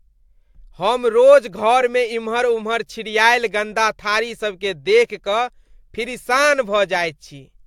हम रोज घर में इम्हर उम्हर छिड़िआयल गन्दा थारी सब देखि कऽ फिरिसान भऽ जाइत छी।